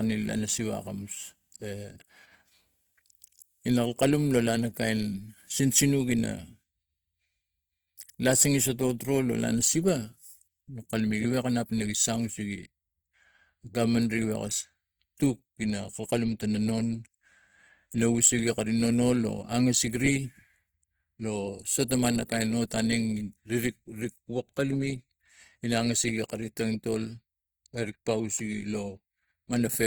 lana siva akamus e in akalum lana kain sinsinut ina lasinge si siva do tru lo lana siva lo kalume gewak gun nup we soun sege gopman ri vakas tuk ina akalkalum tona non in osege kana nonol or angasik ne loso ta man na hot aneng rik wok kalume ina angasik akari tongintol arik pou sege lo mana